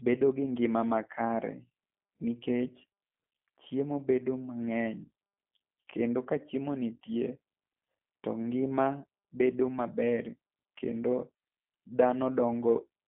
bedo gi ngima makare nikech chiemo bedo mang'eny kendo ka chiemo nitie to ngima bedo ma ber kendo dhano dongo